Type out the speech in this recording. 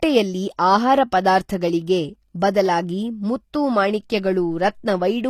ತಟ್ಟೆಯಲ್ಲಿ ಆಹಾರಪದಾರ್ಥಗಳಿಗೇ ಬದಲಾಗಿ ಮುತ್ತೂ ಮಾಣಿಕ್ಯಗಳೂ ರತ್ನ